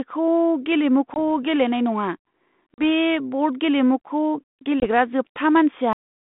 बेखौ गेलेमुखौ गेलेनाय नङा। बे ब'र्ड गेलेमुखौ गेलेग्रा जोबथा मानसिया